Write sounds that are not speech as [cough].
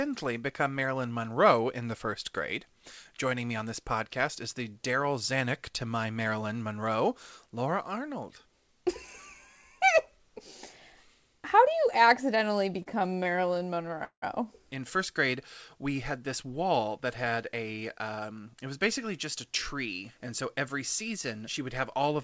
become Marilyn Monroe in the first grade. Joining me on this podcast is the Darryl Zanuck to my Marilyn Monroe, Laura Arnold. [laughs] How do you accidentally become Marilyn Monroe? in first grade we had this wall that had a um, it was basically just a tree and so every season she would have all of